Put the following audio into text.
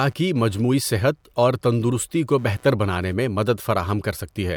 تیراکی مجموعی صحت اور تندرستی کو بہتر بنانے میں مدد فراہم کر سکتی ہے۔